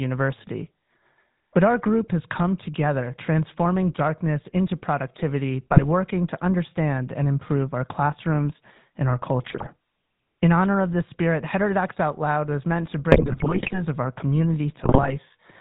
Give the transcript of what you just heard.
university. But our group has come together, transforming darkness into productivity by working to understand and improve our classrooms and our culture. In honor of this spirit, Heterodox Out Loud was meant to bring the voices of our community to life